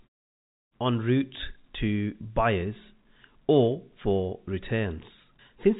en route to buyers or for returns. Since